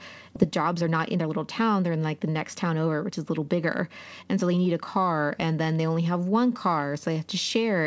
the jobs are not in their little town. They're in like the next town over, which is a little bigger. And so they need a car, and then they only have one car, so they have to share.